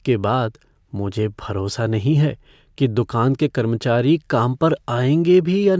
के बाद मुझे भरोसा नहीं है कि दुकान के कर्मचारी काम पर आएंगे भी या